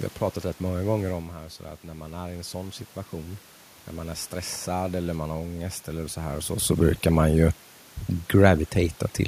vi har pratat rätt många gånger om här, sådär att när man är i en sån situation, när man är stressad eller man har ångest eller så här och så, så brukar man ju gravitata till